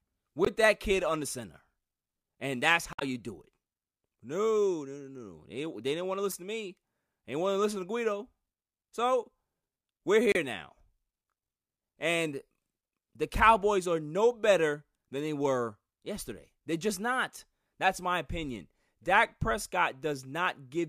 with that kid on the center. And that's how you do it. No, no, no, no. They, they didn't want to listen to me. They didn't want to listen to Guido. So we're here now. And the Cowboys are no better than they were yesterday. They're just not. That's my opinion. Dak Prescott does not give